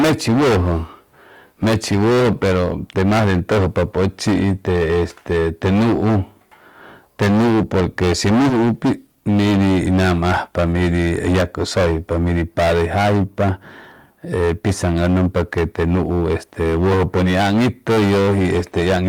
mechi wʉjʉ mechi wʉjʉ pero te majde ʉn tʉjʉpapʉ ʉchiis te este te nuu te nuu porque shi musʉypa nuu pit midi nama ajpa midi yacʉsʉypa midi padʉyjaypa pitzaŋ ʉ nʉmpa que te nuu este wʉjʉ pʉn hʉy aŋitʉ yʉji